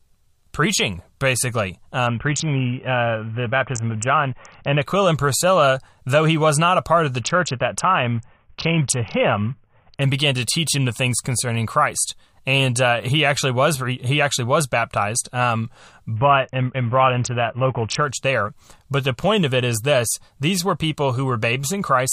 preaching basically um, preaching the uh, the baptism of John and Aquila and Priscilla though he was not a part of the church at that time came to him and began to teach him the things concerning Christ and uh, he actually was he actually was baptized um, but and, and brought into that local church there but the point of it is this these were people who were babes in Christ